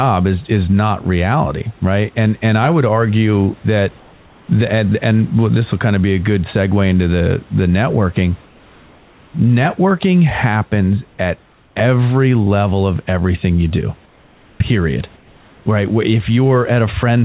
job is is not reality, right? And and I would argue that the, and, and well, this will kind of be a good segue into the the networking. Networking happens at every level of everything you do. Period. Right? If you're at a friend's